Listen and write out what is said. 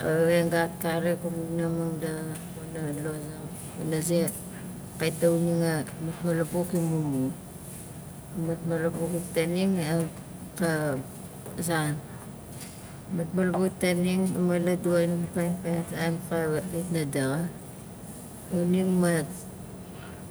wen gat xarik amu wana lozang wana ze kait a xuning a matmalabuk imumua a matmalabuk itaning ka zan matmalabuk itaning a mala di woxin amu kain kain san kawit na daxa xuning ma,